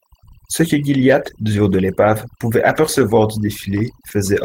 Ce que Gilliatt, du haut de l’épave, pouvait apercevoir du défilé, faisait